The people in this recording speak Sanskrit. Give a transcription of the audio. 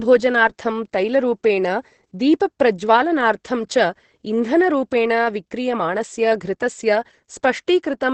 मानवभोजनार्थं तैलरूपेण, दीपप्रज्वालनार्थं च इन्धनरूपेण विक्रीयमाणस्य घृतस्य स्पष्टीकृतं